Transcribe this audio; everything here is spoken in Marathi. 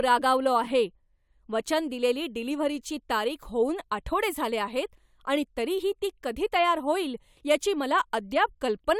रागावलो आहे. वचन दिलेली डिलिव्हरीची तारीख होऊन आठवडे झाले आहेत आणि तरीही ती कधी तयार होईल याची मला अद्याप कल्पना